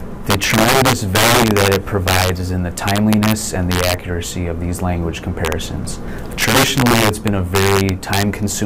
The tremendous value that it provides is in the timeliness and the accuracy of these language comparisons. Traditionally, it's been a very time-consuming,